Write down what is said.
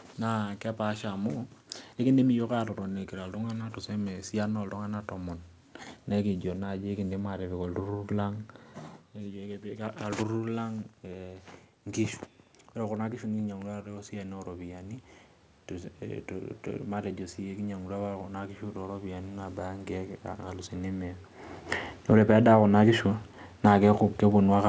naa kepaasha amu ekindim iyiok atotoni kira iltung'anak tuseme esiana oltung'anak tomon nekijio naaji ekindim atipik olturrur lang nekijo ekipik olturrur lang eh inkishu ore kuna kishu nikinyiang'utua tosiaitin oropiani te tos matejo kinyiang'utua apa kuna kishu toropiani naabaya inkeek inkalusuni mia ore pedaa kuna kishu naa keek keponu ake